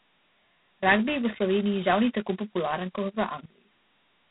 Ragbi v Sloveniji žal ni tako popularen kot v Angliji.